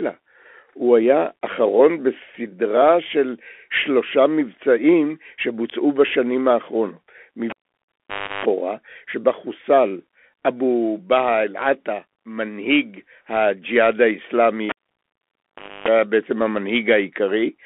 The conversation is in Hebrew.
הוא היה אחרון בסדרה של שלושה מבצעים שבוצעו בשנים האחרונות. מבצע שחורה, שבה חוסל אבו בהא אל-עטה, מנהיג הג'יהאד האיסלאמי שהיה בעצם המנהיג העיקרי,